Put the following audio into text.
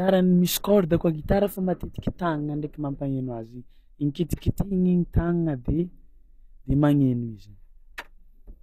Gitara misy corde koa gitara fo matetiky tàgnana ndraiky mampagneno azy igny, inkitikitihiny igny tàgnana de de magneno izy zany.